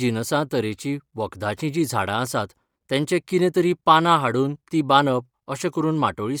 जिनसां तरेची वखदाचीं जी झाडां आसात तेंचें कितें तरी पानां हाडुन ती बांदप अशें करून माटोळी